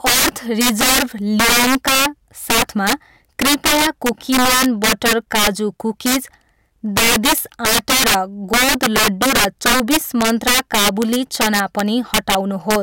अर्थ Reserve ल्वाङका साथमा, कृपया कुकिम्यान बटर काजू कुकिज, दादिस् आट्टा र गोँद लड्डू र चौबिस मन्त्रा काबुली चना पनि हटाउनुहोस्।